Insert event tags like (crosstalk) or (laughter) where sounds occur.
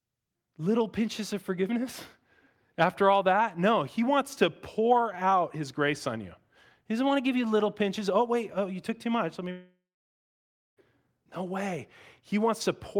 Little pinches of forgiveness (laughs) after all that? No, he wants to pour out his grace on you. He doesn't want to give you little pinches. Oh, wait, oh, you took too much. Let me No way. He wants to pour